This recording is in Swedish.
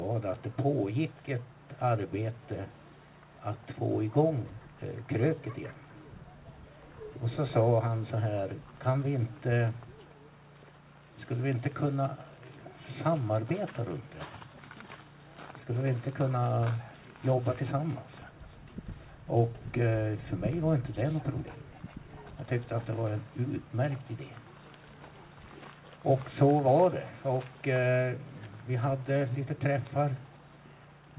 var att det pågick ett arbete att få igång eh, kröket igen. Och så sa han så här, kan vi inte, skulle vi inte kunna samarbeta runt det? Skulle vi inte kunna jobba tillsammans? Och eh, för mig var inte det något problem. Jag tyckte att det var en utmärkt idé. Och så var det. Och eh, vi hade lite träffar